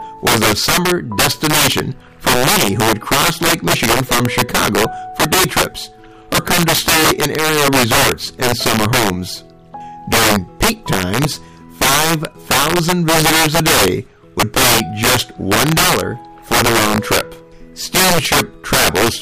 was a summer destination for many who would cross Lake Michigan from Chicago for day trips or come to stay in area resorts and summer homes. During peak times, 5,000 visitors a day would pay just $1 for the round trip. Steamship travel